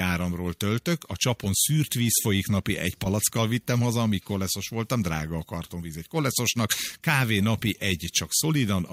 áramról töltök, a csapon szűrt víz folyik napi egy palackkal vittem haza, amíg koleszos voltam, drága a kartonvíz egy koleszosnak, kávé napi egy csak szolidan, a